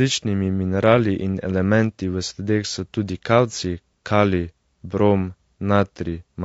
različnimi minerali in elementi v sledeh so tudi kalcij, kalij, brom, natrij,